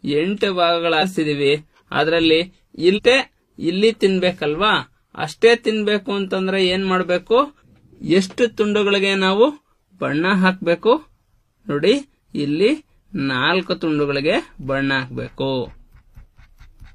ಎಂಟು ಭಾಗಗಳಾಗಿ ಕತ್ತರಿಸಿದ್ದೀವಿ ಅದರಲ್ಲಿ ಇಲ್ಲಿ ತಿನ್ಬೇಕಲ್ವಾ ಅಷ್ಟೇ ತಿನ್ನಬೇಕು ಅಂತಂದರೆ ಏನು ಮಾಡಬೇಕು ಎಷ್ಟು ತುಂಡುಗಳಿಗೆ ನಾವು ಬಣ್ಣ ಹಾಕಬೇಕು ನೋಡಿ ಇಲ್ಲಿ ನಾಲ್ಕು ತುಂಡುಗಳಿಗೆ ಬಣ್ಣ ಹಾಕಬೇಕು